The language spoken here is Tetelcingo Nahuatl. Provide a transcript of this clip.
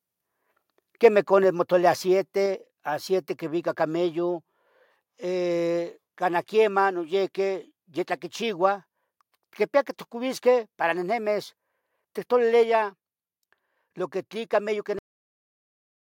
quemeh cone motlatlia ahciete, ahciete quivica. cameyon, canah quiemah, noyehque, yetlah quichiua, quipia. que ticcovisqueh para nehnemes, tictloliliah, lo qui tlen cameyon.